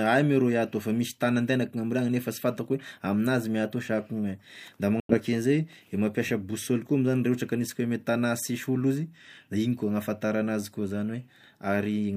aia moa rô iaho tô fa misy tagny andehanako gn'ame raha nefa sy fantako hoe amign'azy moa iaho to sa akognono e, da magnariky an'izay e mampiasa boussole koa moa zany re ohatra ka hanisika hoe mety tagna sisy olo izy, da igny koa gn'afantarana azy koa zany hoe ary